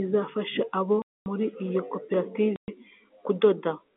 izafasha abo muri iyo koperative kudoda